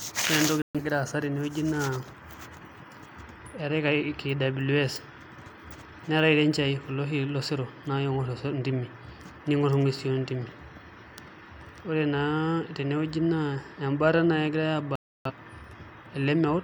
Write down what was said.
Ore entoki nagira aasa tenewueji naa eetai KWS neetai irenjai kulo oshi losero naa oingorr intimi niinyorr nguesi ontimi ore naa tenewueji naa embaata naai egirai aabak ele meut